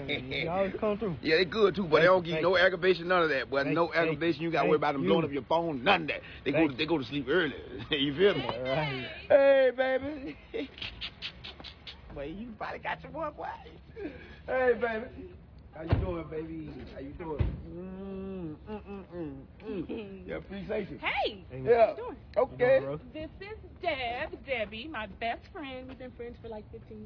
yeah. You always come through. Yeah, they good too, but they don't give no aggravation, none of that. But no aggravation. You got to worry about them you. blowing up your phone, none of that. They thank go. To, they go to sleep early. you feel me? Right. Hey, baby. Wait, you probably got your boy wife. Hey, baby. How you doing, baby? How you doing? Mm. Mm, mm, mm, yeah, appreciate you. Hey, hey yeah. Okay. this is Deb, Debbie, my best friend. We've been friends for like 15